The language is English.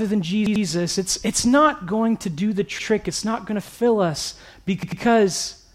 than Jesus, it's, it's not going to do the trick. It's not going to fill us because